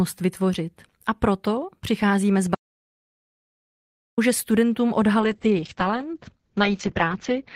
vytvořit. A proto přicházíme s může studentům odhalit jejich talent, najít si práci